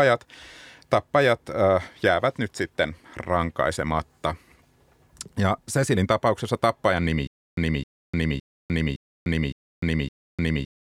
tappajat äh, jäävät nyt sitten rankaisematta. Ja Cecilin tapauksessa tappajan nimi